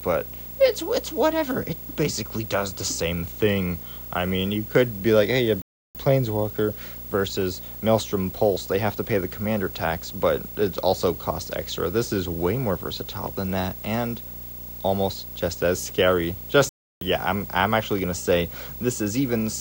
but it's it's whatever. It basically does the same thing. I mean, you could be like, hey, you planeswalker versus Maelstrom Pulse. They have to pay the commander tax, but it also costs extra. This is way more versatile than that, and almost just as scary. Just Yeah, I'm I'm actually gonna say this is even